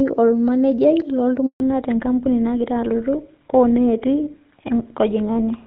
olmanejia looltung'ana te kampeni nagira alotu ooneeti enkojong'ani.